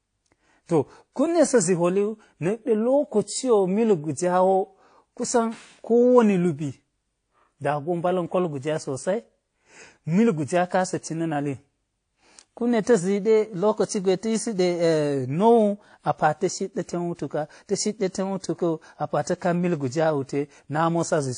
to kumɗe sa̱ zi hwoli, wu na̱k ɗe lokoci wo mil guja wo kusan kowoni lubi da go mbala̱n kol guja sosai, mil guja ka̱n asa̱ ci na̱ nali kume ta zi yi ɗe lokoci gwe ta̱ yisi ɗe-nowu apa ta̱ shit ɗa̱ ten wutuka, ta̱ shit ɗa̱ ten wutu ka̱wu, apa ta kan mil guja wute nami sa zi